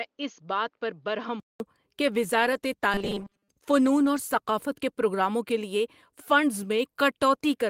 اس بات پر برہم ہوں کہ وزارت تعلیم فنون اور ثقافت کے پروگراموں کے لیے فنڈز میں کٹوتی کر